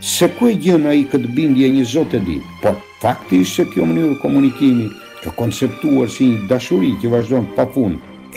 Se ku e gjënë a i këtë bindje një zotë e di, por fakti se kjo mënyrë komunikimi e konceptuar si një dashuri që vazhdojnë pa fund,